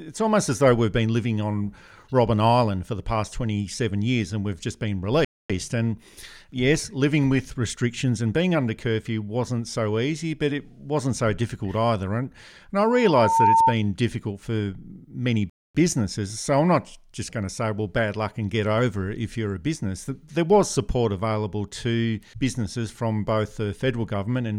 almost as though we've been living on Robben Island for the past 27 years and we've just been released. And yes, living with restrictions and being under curfew wasn't so easy, but it wasn't so difficult either. And, and I realise that it's been difficult for many businesses. So I'm not just going to say, well, bad luck and get over it if you're a business. There was support available to businesses from both the federal government and